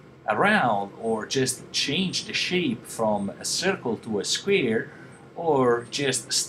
around or just change the shape from a circle to a square or just